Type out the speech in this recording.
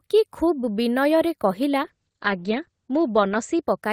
କୋକୀ ଖୁବ୍ ବିନୟରେ କହିଲା, ଆଜ୍ଞା, ମୁଁ ବନଶୀ